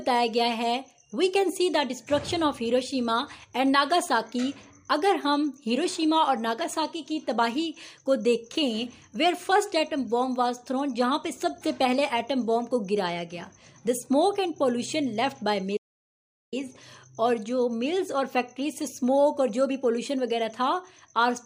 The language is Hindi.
बताया गया है we can see the destruction of Hiroshima and Nagasaki अगर हम हिरोशिमा और नागासाकी की तबाही को देखें where first atom bomb was thrown जहाँ पे सबसे पहले एटम बॉम्ब को गिराया गया the smoke and pollution left by mills factories और जो मिल्स और फैक्ट्रीज से स्मोक और जो भी पोल्यूशन वगैरह था आर